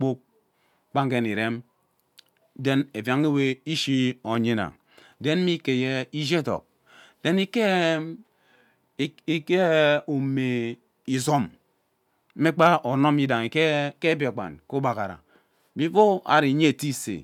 kpok kpang nge nne irem then eviangwe ishi onyina then mme ikeye ishi edok then ikeem ikem omo izom mme kpa onum yidahi ke Biakpan ke ugbaghara before ari yia ete ise